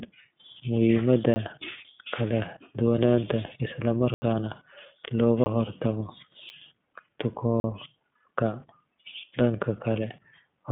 muhiimadda kala duwanaanta, isla markaana looga hortago takoorka. Dhanka kale,